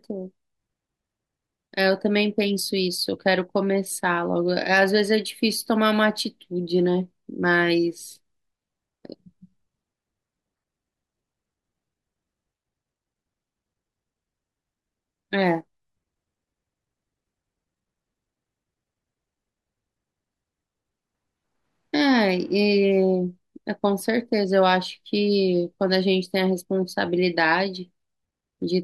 certeza. É, Eu também penso isso, eu quero começar logo. Às vezes é difícil tomar uma atitude, né? Mas é. É, e é, com certeza, eu acho que quando a gente tem a responsabilidade de